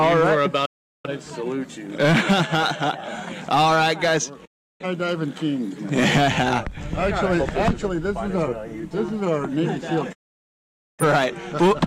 All right. We're about dive. Salute you. All right, guys. We're, skydiving kings. Yeah. Actually, actually, this is our this is our Navy SEAL right. Well,